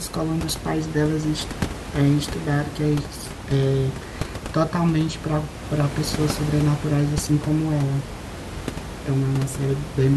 escola onde os pais delas es- é, estudaram, que é, es- é totalmente para para pessoas sobrenaturais assim como ela. Então é uma série bem